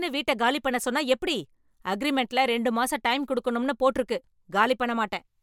வீட்டை காலி பண்ண சொன்னா எப்படி? அக்ரீமெண்ட்ல ரெண்டு மாசம் டைம் கொடுக்கணும் போட்டு இருக்கு. காலி பண்ண மாட்டேன்